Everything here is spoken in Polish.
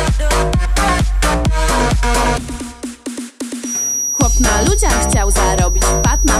chciał zarobić Pat ma pomysł, co dziś robić